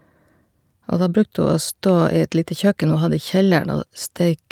Og da brukte hun å stå i et lite kjøkken hun hadde i kjelleren, og steike